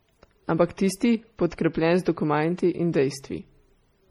Ampak tisti, podkrepljen z dokumenti in dejstvi.